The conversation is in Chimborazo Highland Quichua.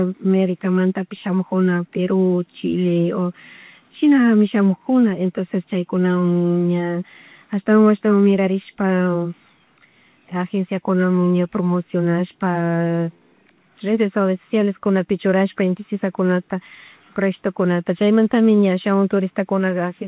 Americamantapish, shamujuna Perù, Chile o chinami shamug kuna entonces chaykunawan ña ashtawan, ashtawan, mirarishpa agenciamun ña promocionashpa redes socialekunapi churashpa Inti Sisakuna proyectokunata chaymantami ashawan turistakunaga